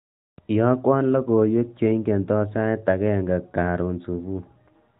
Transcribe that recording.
Iyokwo logoiwek cheingeto sait agenge karon subui